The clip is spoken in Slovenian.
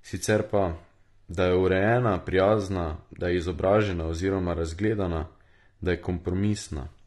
Sicer pa, da je urejena, prijazna, da je izobražena oziroma razgledana, da je kompromisna ...